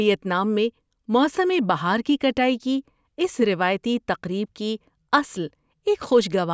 ‏Vietnam میں موسم بہار کی کٹائی کی اس روایتی تقریب کی اصل ایک خوشگوار